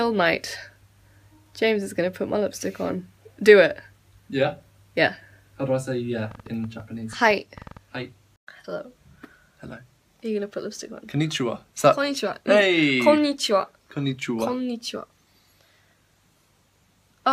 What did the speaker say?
night. James is g o n n a put my lipstick on. Do it. Yeah? Yeah. How do I say yeah in Japanese? Hi. Hi. Hello. Hello. Are you going to put lipstick on? Konnichiwa. Is that... Konnichiwa. Hey. Konnichiwa. Konnichiwa. Konnichiwa.